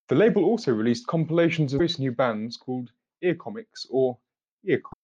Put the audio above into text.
The label also released compilations of various new bands called 'ear comics' or "Earcom".